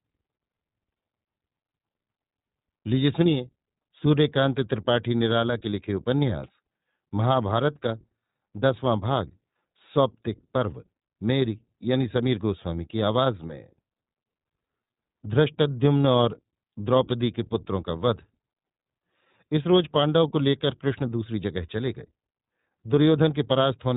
लीजिए सुनिए सूर्यकांत त्रिपाठी निराला के लिखे उपन्यास महाभारत का दसवां भाग सौप्तिक पर्व मेरी यानी समीर गोस्वामी की आवाज में धृष्टद्युम्न और द्रौपदी के पुत्रों का वध इस रोज पांडव को लेकर कृष्ण दूसरी जगह चले गए दुर्योधन के परास्त होने